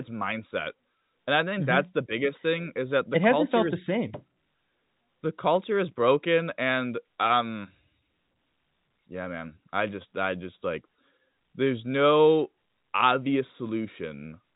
it's mindset, and I think mm-hmm. that's the biggest thing is that the it hasn't felt is, the same. The culture is broken, and um, yeah, man, I just I just like there's no obvious solution.